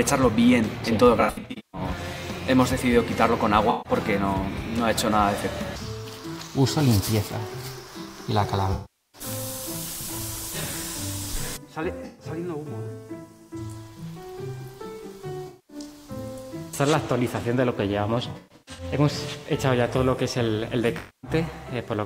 echarlo bien en todo graffiti y no. Hemos decidido quitarlo con agua porque no, no ha hecho nada de efecto uso limpieza. Y la calavera está saliendo humo. ¿eh? Esta es la actualización de lo que llevamos Hemos echado ya todo lo que es el, decapante, eh, por lo